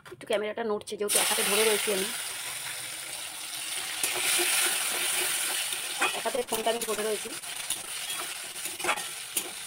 একটু ক্যামেরাটা নড়ছে যেহেতু হাতে ধরে রয়েছি আমি হাতে ফোনটা আমি ধরে রয়েছি